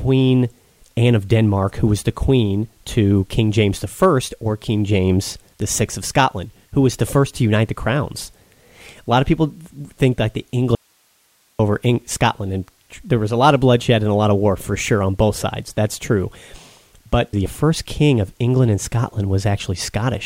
Queen Anne of Denmark, who was the queen to King James I or King James VI of Scotland, who was the first to unite the crowns. A lot of people think like the English over Eng- Scotland and there was a lot of bloodshed and a lot of war for sure on both sides. That's true. But the first king of England and Scotland was actually Scottish,